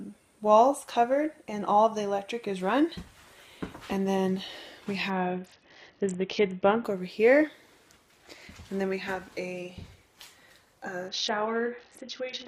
walls covered and all of the electric is run. And then we have, this is the kids' bunk over here. And then we have a, a shower situation